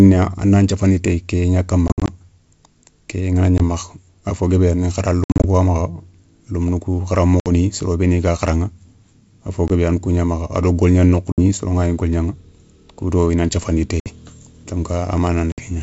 ni ya a na safandi téye kéyé gna kammaηa. kéyé nganagna makha a fo guébé a ni kharalémou kouwa makha lémounou kou, kharamokho ni soro béni ga kharaηa, a fo guébé a na kou gna makha a do golgna nokhouni, soro nganagni golgnaηa kou do i nan thiafandi téye donka a manani kégna.